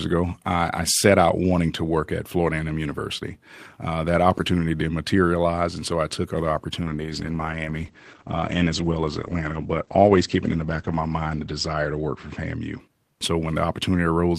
ago, I, I set out wanting to work at Florida A&M University. Uh, that opportunity did materialize, and so I took other opportunities in Miami uh, and as well as Atlanta, but always keeping in the back of my mind the desire to work for FAMU. So when the opportunity arose